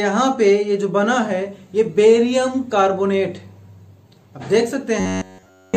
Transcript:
यहाँ पे ये जो बना है ये बेरियम कार्बोनेट अब देख सकते हैं